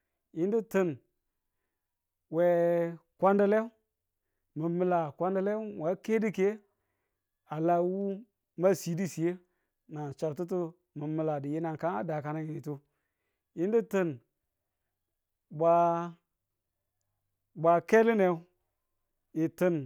yinu tin we kwandale, mi mila kwandale mwa kedike a la wu mwa sidi siye nan chabtutu mi miladu yinang kan a dakamine tu. yinu tin, bwa bwa kelinne yi tin